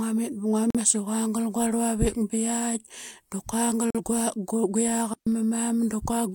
ngnamit bngra mas qna gal guarluavik biaitk da qna ngal ga guiak ama mam, da